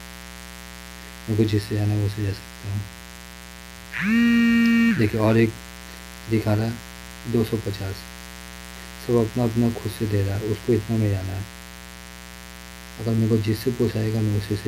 मेरे को जिससे जाना है उससे जा सकता हूँ देखिए और एक दिखा रहा है दो सौ पचास सब अपना अपना खुद से दे रहा है उसको इतना में जाना है अगर मेरे को जिससे पोसाएगा मैं उसी से